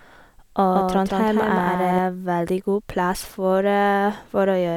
Og Trondheim er veldig god plass for for å